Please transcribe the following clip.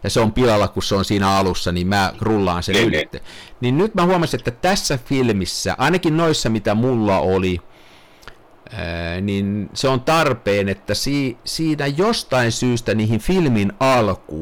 ja se on pilalla, kun se on siinä alussa, niin mä rullaan sen niin, yli. Niin nyt mä huomasin, että tässä filmissä, ainakin noissa, mitä mulla oli, niin se on tarpeen, että siinä jostain syystä niihin filmin alkuun,